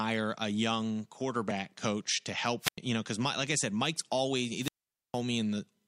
hire a young quarterback coach to help you know, because like I said, Mike's always, me in the,